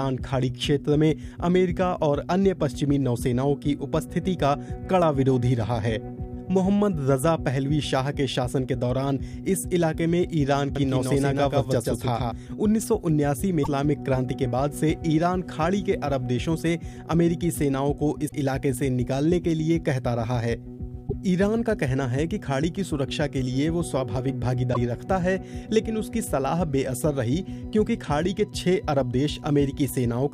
Iran खाड़ी क्षेत्र में अमेरिका और अन्य पश्चिमी नौसेनाओं की उपस्थिति का कड़ा विरोधी रहा है मोहम्मद रजा पहलवी शाह के शासन के दौरान इस इलाके में ईरान की नौसेना का वर्चस्व था उन्नीस में इस्लामिक क्रांति के बाद से ईरान खाड़ी के अरब देशों से अमेरिकी सेनाओं को इलाके से निकालने के लिए कहता रहा है ईरान का कहना है कि खाड़ी की सुरक्षा के लिए वो स्वाभाविक भागीदारी रखता है लेकिन उसकी सलाह बेअसर रही क्योंकि खाड़ी के छह अरब देश अमेरिकी सेनाओं